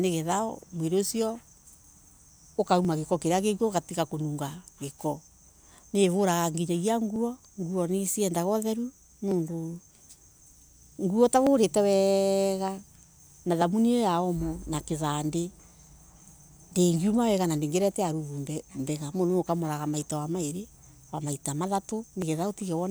nigetha mwili usio ukauma giko kiri gikuo ugatiga kununga giko, nguo nisiendaga utheru nundu nguo utavolete wega na thamuni io ya omo na kivande ndingiuma wega na ndigeleta halafu mbega mundu niu kamoraga maiti mairi kana mathatu.